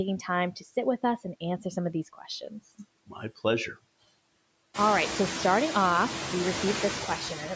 taking time to sit with us and answer some of these questions. My pleasure. All right, so starting off, we received this question and it